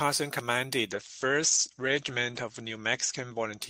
Carson commanded the First Regiment of New Mexican